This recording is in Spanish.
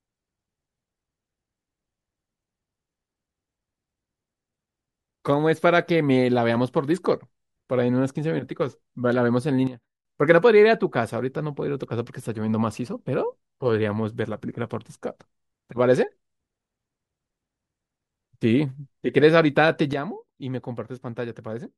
¿Cómo es para que me la veamos por Discord? Por ahí en unos 15 minuticos. va, La vemos en línea. Porque no podría ir a tu casa. Ahorita no puedo ir a tu casa porque está lloviendo macizo, pero podríamos ver la película por Discord. ¿Te parece? Sí. Si quieres, ahorita te llamo y me compartes pantalla, ¿te parece?